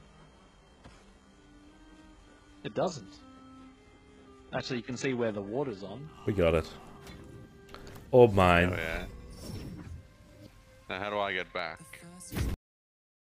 It doesn't. Actually, you can see where the water's on. We got it. Oh mine. Oh, yeah. Now, how do I get back?